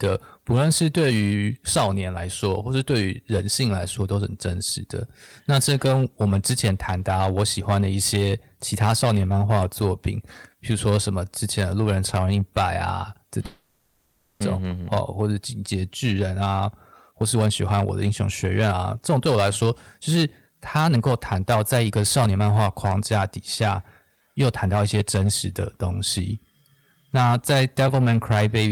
的。不论是对于少年来说，或是对于人性来说，都是很真实的。那这跟我们之前谈的，我喜欢的一些其他少年漫画作品，譬如说什么之前的《路人超人一百》啊这种哦，或者《进戒巨人》啊，或是我很喜欢《我的英雄学院》啊，这种对我来说，就是他能够谈到在一个少年漫画框架底下，又谈到一些真实的东西。那在《Devilman Cry Baby